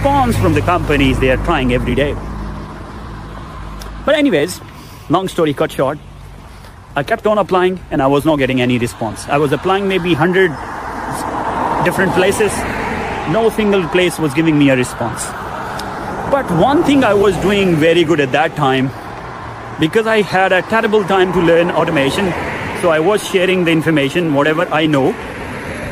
response from the companies they are trying every day. But anyways, long story cut short, I kept on applying and I was not getting any response. I was applying maybe 100 different places. No single place was giving me a response. But one thing I was doing very good at that time, because I had a terrible time to learn automation, so I was sharing the information, whatever I know,